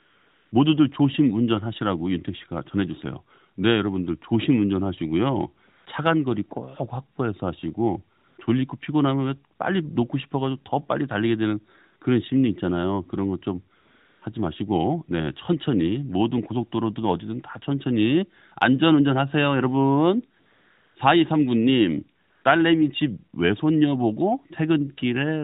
모두들 조심 운전하시라고 윤택 씨가 전해주세요. 네, 여러분들 조심 운전하시고요. 차간 거리 꼭 확보해서 하시고 졸리고 피곤하면 빨리 놓고 싶어가지고 더 빨리 달리게 되는 그런 심리 있잖아요. 그런 것좀 하지 마시고 네 천천히 모든 고속도로든 어디든 다 천천히 안전 운전하세요 여러분 4239님 딸내미 집 외손녀 보고 퇴근길에